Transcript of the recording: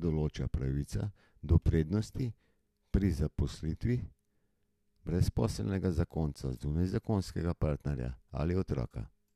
določa pravica do prednosti pri zaposlitvi brezposelnega zakonca, zunajzakonskega partnerja ali otroka.